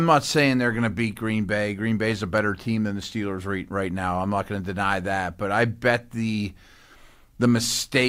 not saying they're going to beat Green Bay. Green Bay's a better team than the Steelers right, right now. I'm not going to deny that. But I bet the the mistakes,